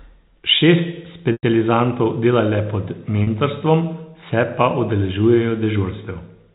Šest specializantov dela le pod mentorstvom, se pa udeležujejo dežurstev.